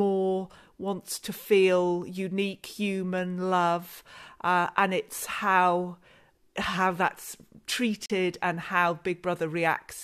more wants to feel unique human love uh, and it's how how that's treated and how big brother reacts